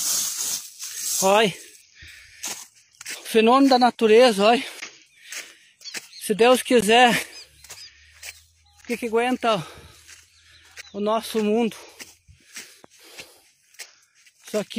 Olha. Fenômeno da natureza, olha. Se Deus quiser, o que, que aguenta o nosso mundo? Isso